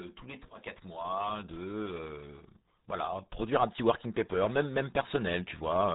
tous les 3-4 mois de voilà, produire un petit working paper, même, même personnel, tu vois,